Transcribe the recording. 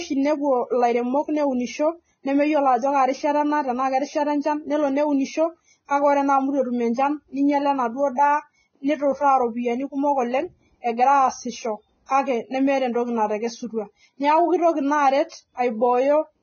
oshi neunisho ilairemok nengiala enaduoo daa neeku kitoki aiboyo